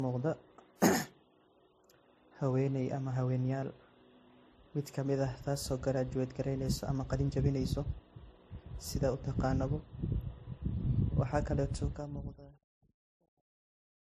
igamugdo, haweney ama haweyneyal mid kamid ah taaso graduate gareyneyso ama qalin jawineyso sida utagana bo, waxa kale igamugda inay xirantaxay